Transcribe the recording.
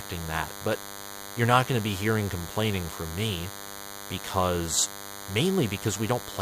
that. But you're not going to be hearing complaining from me because mainly because we don't play